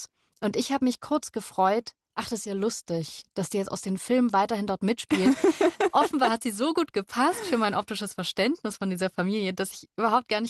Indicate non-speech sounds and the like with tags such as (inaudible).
Und ich habe mich kurz gefreut, ach, das ist ja lustig, dass die jetzt aus den Filmen weiterhin dort mitspielt. (laughs) Offenbar hat sie so gut gepasst für mein optisches Verständnis von dieser Familie, dass ich überhaupt gar nicht